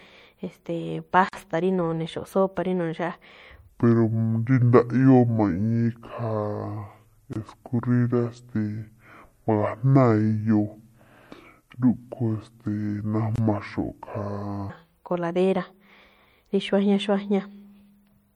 e̱ste̱e̱, pasta rí no̱ne̱xo̱ꞌ sopa, rí no̱ne̱xo̱ rá, pero rí ndaꞌyóo ma̱ꞌñii khaa, escurrir rá, ste̱e̱, ma̱ga̱jnáa eyoo. Rúꞌkhue̱n ste̱e̱ najmaxo̱ꞌ khaa, coladera rí xuájñá, xuájñá.